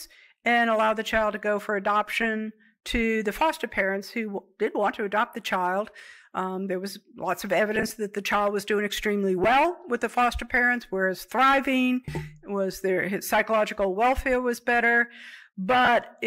and allowed the child to go for adoption to the foster parents who did want to adopt the child. Um, there was lots of evidence that the child was doing extremely well with the foster parents, whereas thriving was their psychological welfare was better. But